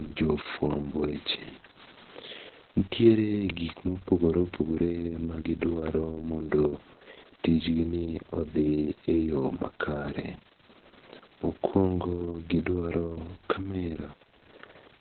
jo fuamb weche. Nitiere gik ma opogore opogore magidwaro mondo tijgi ni odhi eyo makare. Mokuongo gidwaro camera,